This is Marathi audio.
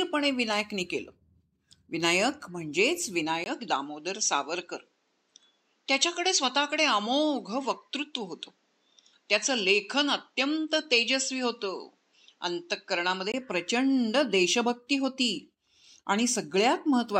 विनायकने केलं विनायक म्हणजेच विनायक दामोदर सावरकर त्याच्याकडे स्वतःकडे अमोघ वक्तृत्व होतं त्याचं लेखन अत्यंत तेजस्वी होतं अंतःकरणामध्ये प्रचंड देशभक्ती होती आणि सगळ्यात महत्त्वाचं